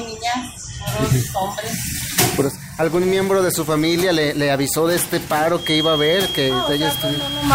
niñas, solo hombres. ¿Algún miembro de su familia le, avisó de este paro que iba a haber? Que no, ella no,